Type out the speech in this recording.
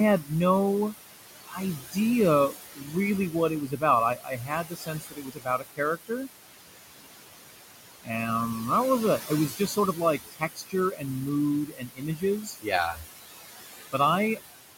had no idea really what it was about. I, I had the sense that it was about a character. And that was it. It was just sort of like texture and mood and images. Yeah. But I